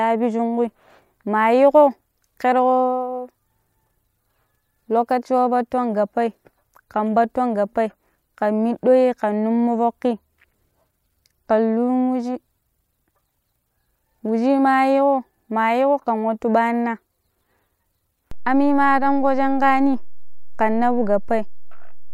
la pijin kui ma yiƙo kelƙo lokaci wa baton gappai kan patton gappai kan middo yei kan numo foƙƙi kan lun wushi, wushi ma yiwo mayiwo kan wattu banna ammi ma raƙu jankaani kan nabu gappai,